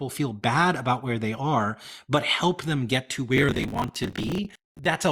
feel bad about where they are, but help them get to where they want to be that's a